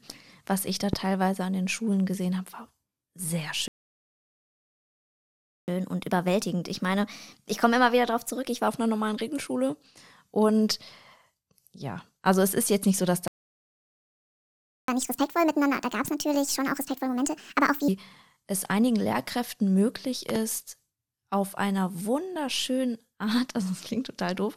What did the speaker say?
Was ich da teilweise an den Schulen gesehen habe, war sehr schön und überwältigend. Ich meine, ich komme immer wieder darauf zurück, ich war auf einer normalen Regelschule und ja, also es ist jetzt nicht so, dass da nicht respektvoll miteinander, da gab es natürlich schon auch respektvolle Momente, aber auch wie es einigen Lehrkräften möglich ist, auf einer wunderschönen Art, also es klingt total doof,